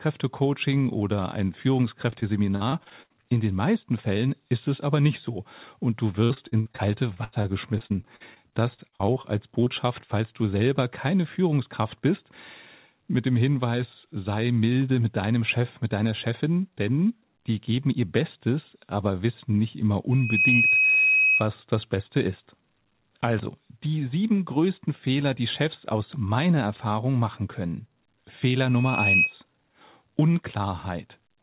Führungskräftecoaching oder ein Führungskräfteseminar. In den meisten Fällen ist es aber nicht so und du wirst ins kalte Wasser geschmissen. Das auch als Botschaft, falls du selber keine Führungskraft bist, mit dem Hinweis, sei milde mit deinem Chef, mit deiner Chefin, denn die geben ihr Bestes, aber wissen nicht immer unbedingt, was das Beste ist. Also, die sieben größten Fehler, die Chefs aus meiner Erfahrung machen können. Fehler Nummer eins. Unklarheit.